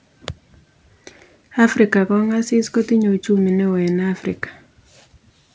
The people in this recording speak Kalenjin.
Afrika kongasis kotinye Uchumi neo en afrika